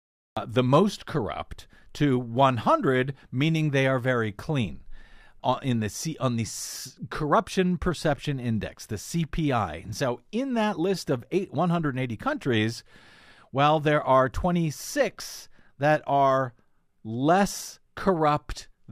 uh, the most corrupt, to 100, meaning they are very clean in the C, on the corruption perception index, the CPI. And so in that list of eight, 180 countries, well, there are 26 that are less corrupt